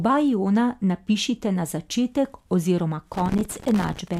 Oba iona napišite na začetek oziroma konec enačbe.